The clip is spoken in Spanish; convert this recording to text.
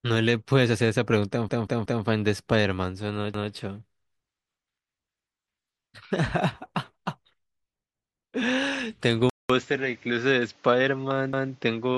No le puedes hacer esa pregunta a un fan de Spider-Man, son ocho. Tengo un póster incluso de Spider-Man. Tengo Miles Morales aquí